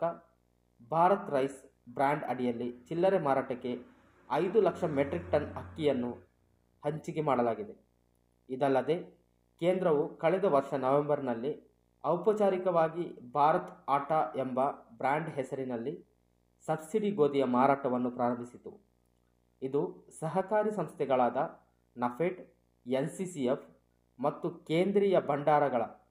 Bharat rice brand ಅಡಿಯಲ್ಲಿ ಚಿಲ್ಲರೆ ಮಾರಾಟಕ್ಕೆ ಐದು ಲಕ್ಷ ಮೆಟ್ರಿಕ್ ಟನ್ ಅಕ್ಕಿಯನ್ನು ಹಂಚಿಕೆ ಮಾಡಲಾಗಿದೆ ಇದಲ್ಲದೆ ಕೇಂದ್ರವು ಕಳೆದ ವರ್ಷ ನವೆಂಬರ್ನಲ್ಲಿ ಔಪಚಾರಿಕವಾಗಿ ಭಾರತ್ ಆಟಾ ಎಂಬ ಬ್ರ್ಯಾಂಡ್ ಹೆಸರಿನಲ್ಲಿ ಸಬ್ಸಿಡಿ ಗೋಧಿಯ ಮಾರಾಟವನ್ನು ಪ್ರಾರಂಭಿಸಿತು ಇದು ಸಹಕಾರಿ ಸಂಸ್ಥೆಗಳಾದ NAFED N C C F ಮತ್ತು ಕೇಂದ್ರೀಯ ಭಂಡಾರಗಳ